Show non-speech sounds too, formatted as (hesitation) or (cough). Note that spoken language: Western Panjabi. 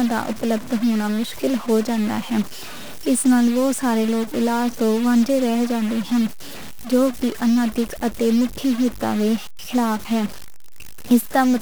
دا اُپلبدھ ہونا مشکل ہو جاندا ہے۔ اس نال اوہ سارے لوک علاج توں ونج رہے جاندے ہن۔ (hesitation) جو کہ اَنیَتھک اتے مکھ اُدیش دے خلاف ہے۔ اس دا